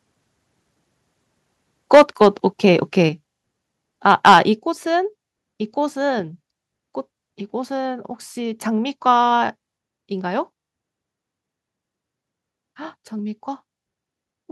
꽃, 꽃, 오케이, 오케이. 아, 아, 이 꽃은? 이 꽃은, 꽃, 이 꽃은 혹시 장미과인가요? 헉, 장미과?